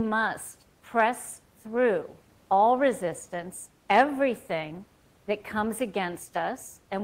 must press through all resistance, everything that comes against us. And